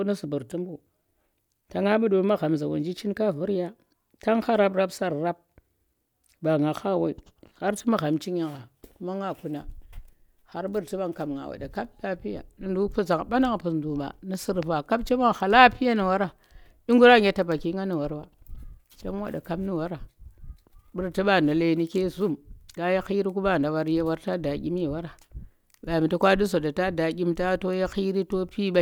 nu̱ su̱mburti mɓu̱ ta nga ɓa ɗa magham za wanji chin ka vu̱r ya tang kha rap, rap, sar rap, ba nga kha woi khaar tu̱ magham ching ya gha kuma nga kuna khar mɓu̱rti ɓang kam nga wanɗa kap lapiya nu̱ ndu̱k mpu̱zhang ɓa, nang mpu̱zh ndu̱k ɓa nu̱ su̱rva kap chem wa kha lapiya nu̱ wora ɗyi kura nje nu̱ taba ki nga nu̱ wor ɓa chem wanɗa kap nu̱ wora mɓu̱rti ɓamu leeni kye zhum to yi khiriku mɓ nda ye wora ta daa ɗyim ye wora mɓani toka nɗu̱ zoonɗa to daa ɗyim ta wa to yi khiri to pii